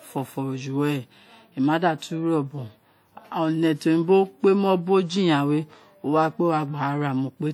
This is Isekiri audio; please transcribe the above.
fo ofo ju were ema da tu rēo̱bo̱n o ne ti enu bo kpe ̄ no bo jiyan we, o wa kpe wa gba ra mo kpe